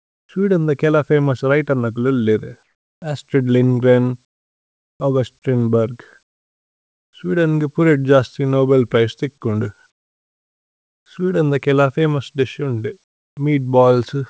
സുഇദന്ദ കേല ഫമോഉസ് വ്രിതേ അന്നകലു ലിരേ അസ്ത്രിദ് ലിന്ദ്ഗ്രേന് ഔഗുസ്തിന്ബുര്ഗ് സുഇദന്നകു പുരേദ് ജസ്തി നോബേല് പ്രിജേ തിക്കുന്ദു സുഇദന്ദ കേല ഫമോഉസ് ദിശ് ഉന്ദു മേഅത്ബല്ല്സ്,